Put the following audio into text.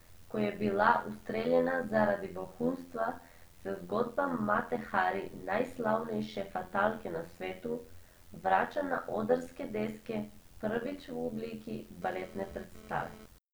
ko je bila ustreljena zaradi vohunstva, se zgodba Mate Hari, najslavnejše fatalke na svetu, vrača na odrske deske, prvič v obliki baletne predstave.